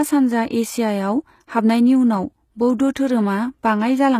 सान्जा एसियाआव हाबनायनि उनाव बौद्ध दोरोमा बाङाइ